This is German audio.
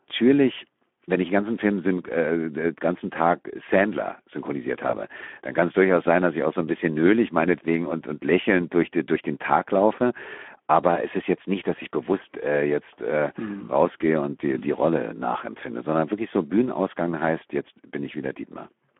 natürlich wenn ich den ganzen Film, äh, den ganzen Tag Sandler synchronisiert habe, dann kann es durchaus sein, dass ich auch so ein bisschen nölig meinetwegen und, und lächelnd durch, die, durch den Tag laufe. Aber es ist jetzt nicht, dass ich bewusst äh, jetzt äh, mhm. rausgehe und die, mhm. die Rolle nachempfinde, sondern wirklich so Bühnenausgang heißt, jetzt bin ich wieder Dietmar.